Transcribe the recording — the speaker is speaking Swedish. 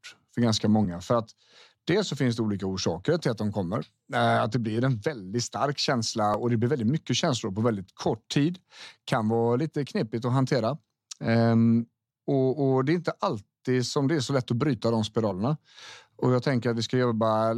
för ganska många för att Dels så finns det olika orsaker till att de kommer. Eh, att det blir en väldigt stark känsla och det blir väldigt mycket känslor på väldigt kort tid. Kan vara lite knepigt att hantera. Ehm, och, och det är inte alltid som det är så lätt att bryta de spiralerna. Och jag tänker att vi ska jobba